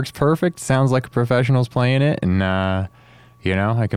perfect. Sounds like a professional's playing it. And, uh, you know, I can